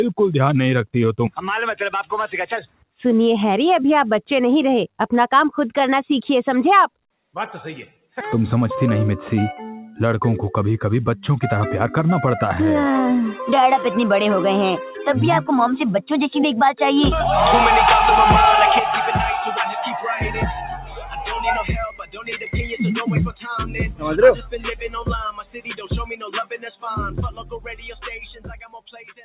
बिल्कुल ध्यान नहीं रखती हो तुम मालूम है तेरे बाप को मत सिखा चल सुनिए हैरी अभी आप बच्चे नहीं रहे अपना काम खुद करना सीखिए समझे आप बात तो सही है तुम समझती नहीं मिच्छी लड़कों को कभी कभी बच्चों की तरह प्यार करना पड़ता है हाँ, डैड आप इतने बड़े हो गए हैं तब भी हम्म। आपको मोम से बच्चों जैसी देखभाल चाहिए समझ रहे हो? city don't show me no loving, that's fine. Fuck local radio stations, I got more plays than all of